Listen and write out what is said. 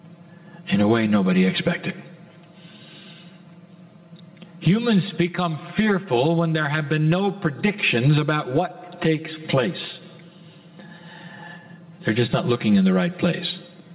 in a way nobody expected. Humans become fearful when there have been no predictions about what takes place. They're just not looking in the right place.